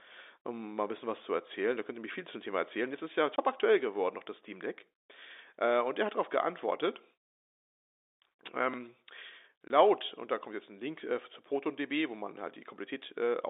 um mal ein bisschen was zu erzählen. Da könnte mich viel zum Thema erzählen. Jetzt ist ja top aktuell geworden, noch das Steam Deck. Äh, und er hat darauf geantwortet. Ähm, laut, und da kommt jetzt ein Link äh, zu ProtonDB, wo man halt die Komplexität äh,